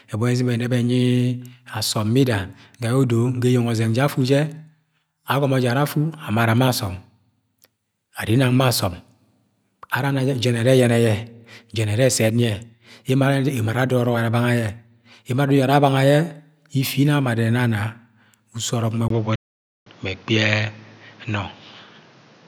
ẹbọni izɨm ẹnẹb asọm bida ga yẹ odo ga eyeng ọzẹng jẹ ye afu jẹ, agomo jẹ ara afu amara ma asọm, arinang ma asọm. Ara ana jẹ, jen ẹrẹ ẹyẹnẹ yẹ Je̱n ẹre̱ e̱sẹn yẹ. E mo arre ara adoro ọrọ abanga yẹ. Emo ara adoro orok je ẹbanga yẹ, ifinana ama dẹnẹnẹ ana, uso ọrọb nwẹ gbọgbọri mẹ ẹkpi e̱ nọ.